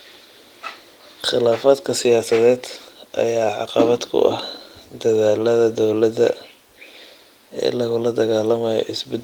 Khilaafaadka siyaasadeed ayaa caqabad ku ah dadaallada dowladda ee lagula dagaallamayo isbeddelka